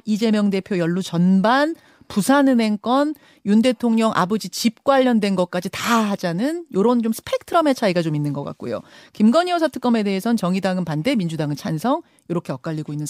이재명 대표 연루 전반 부산은행 건, 윤 대통령 아버지 집 관련된 것까지 다 하자는 요런 좀 스펙트럼의 차이가 좀 있는 것 같고요. 김건희 여사 특검에 대해선 정의당은 반대, 민주당은 찬성, 이렇게 엇갈리고 있는